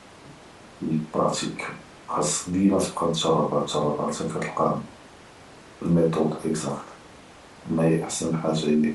אלפרטיק ח’אס דימה תבקא ת’ג’רבה ת’ג’רבה ח’תא תלקאהום אלמיטוד אקזאקט. מיה אהסן חאגה היא